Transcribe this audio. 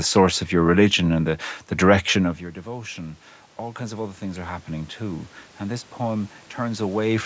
source of your religion and the, the direction of your devotion, all kinds of other things are happening too. And this poem turns away